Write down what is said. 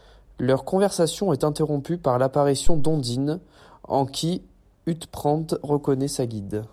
Leur conversation est interrompue par l'apparition d'Ondine, en qui Huldtbrandt reconnaît sa guide.